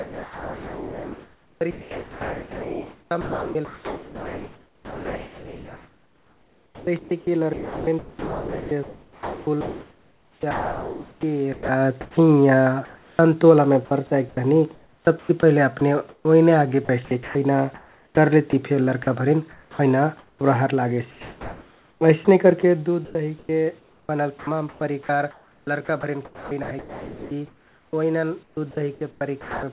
जेदा खाना संग ओइनन परिचित कराइक तहनि तमान मेलके उपाइ अपनाइ सिकजिता । जैसेकि लरकाभरिन तमान मेलके फलफुल स्याउ, केरा, छिंयाँ, सन्तोलामे परचाइक तहनि सबति पहिले अपने ओइने आगे बैठके खैना करलेति फे लरकाभरिन खैना रहर लागे सिक्ता । अइसने करके दुध, दहिके बनल तमान परिकार लरकाभरिन खबैना है कहलेतिति, ओइनन दुध, दहिके परिकारमे